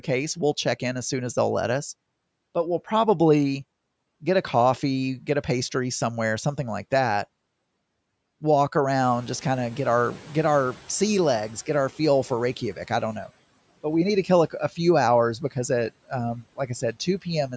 case, we'll check in as soon as they'll let us. But we'll probably get a coffee, get a pastry somewhere, something like that. Walk around, just kind of get our get our sea legs, get our feel for Reykjavik. I don't know, but we need to kill a, a few hours because at um, like I said, 2 p.m.